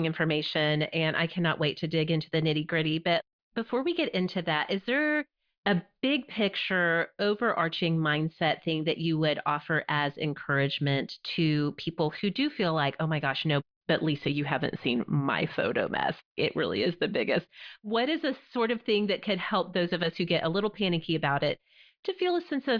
information and I cannot wait to dig into the nitty gritty. But before we get into that, is there a big picture overarching mindset thing that you would offer as encouragement to people who do feel like, oh my gosh, no, but Lisa, you haven't seen my photo mess. It really is the biggest. What is a sort of thing that could help those of us who get a little panicky about it to feel a sense of